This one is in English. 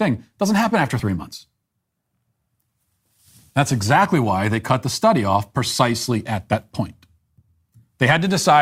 thing. It doesn't happen after three months. That's exactly why they cut the study off precisely at that point. They had to decide